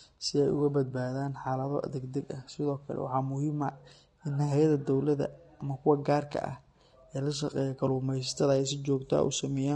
si ay ogabadbadan xalado dagdag ah, Sidhokale waxa muxiim ah dinacyada dowlada ama kuwa gaarka ah ee lashageyo kalumeysata ay si jogto ah